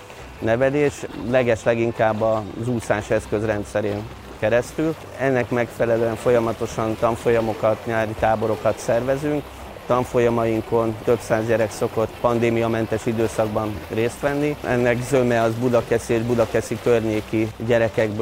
nevelés, leges leginkább az úszás eszközrendszerén keresztül. Ennek megfelelően folyamatosan tanfolyamokat, nyári táborokat szervezünk, tanfolyamainkon több száz gyerek szokott pandémiamentes időszakban részt venni. Ennek zöme az Budakeszi és Budakeszi környéki gyerekekből